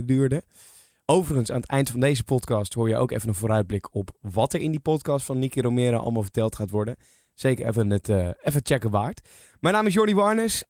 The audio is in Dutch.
duurde. Overigens, aan het eind van deze podcast hoor je ook even een vooruitblik op wat er in die podcast van Nicky Romero allemaal verteld gaat worden. Zeker even, het, eh, even checken waard. Mijn naam is Jordi Warnes